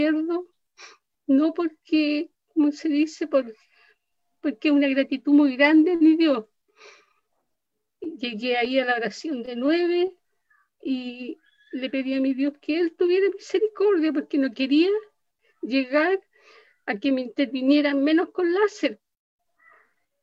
pierdo. No porque, como se dice, porque porque pues, es una gratitud muy grande mi Dios. Llegué ahí a la oración de nueve y le pedí a mi Dios que Él tuviera misericordia porque no quería llegar a que me intervinieran menos con láser.